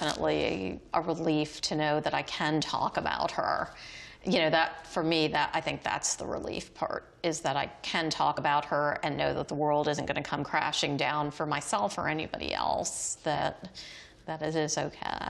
definitely a relief to know that I can talk about her. You know, that for me, that I think that's the relief part is that I can talk about her and know that the world isn't going to come crashing down for myself or anybody else. That that it is okay.